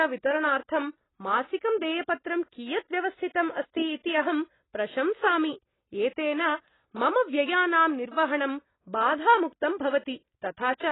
मासिकं देयपत्रं कियत् व्यवस्थितम् अस्ति इति अहं प्रशंसामि, एतेन मम व्ययानां निर्वहणं बाधामुक्तं भवति तथा च